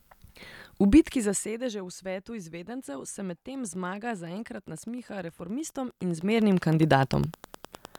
V bitki za sedeže v svetu izvedencev se medtem zmaga zaenkrat nasmiha reformistom in zmernim kandidatom.